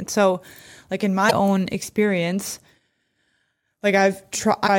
and so like in my own experience like i've tried tried